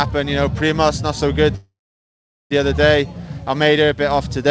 happen. You know, Primas not so good the other day. I made her a bit off today,